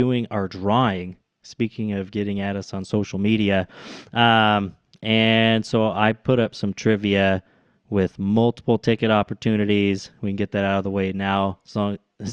doing our drawing. Speaking of getting at us on social media, um, and so I put up some trivia with multiple ticket opportunities. We can get that out of the way now, as long as